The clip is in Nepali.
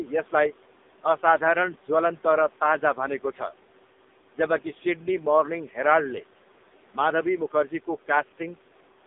यसलाई 'असाधारण ज्वलन्त र ताजा' भनेको छ, जबकि सिड्नी मर्निङ हेराल्डले माधबी मुखर्जीको कास्टिङ,